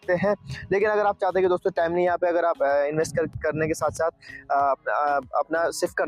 सकते हैं लेकिन अगर आप चाहते हैं कि दोस्तों टाइमली यहाँ पर अगर आप आप इन्वेस्ट कर, करने के साथ साथ अपना शिफ्ट करना